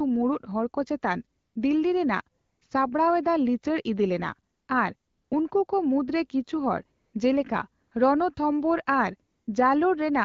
ᱢᱩᱬᱩᱫ ᱦᱚᱲᱠᱚ ᱪᱮᱛᱟᱱ ᱫᱤᱞᱞᱤ ᱨᱮᱱᱟᱜ ᱥᱟᱸᱵᱽᱲᱟᱣ ᱮᱫᱟ ᱞᱤᱪᱟᱹᱲ ᱤᱫᱤ ᱞᱮᱱᱟ ᱟᱨ ᱩᱱᱠᱩ ᱠᱚ ᱢᱩᱫᱽᱨᱮ ᱠᱤᱪᱷᱩᱦᱚᱲ ᱡᱮᱞᱮᱠᱟ ᱨᱚᱱᱚᱛᱷᱚᱢᱵᱳᱨ ᱟᱨ ᱡᱟᱞᱳᱨ ᱨᱮᱱᱟᱜ